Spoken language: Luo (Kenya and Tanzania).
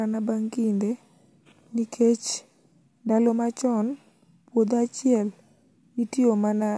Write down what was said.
bang' kinde nikech ndalo machon puodho achiel itiyo mana